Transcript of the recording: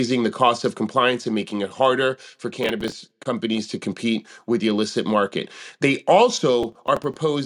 raising the cost of compliance and making it harder for cannabis companies to compete with the illicit market. They also are proposing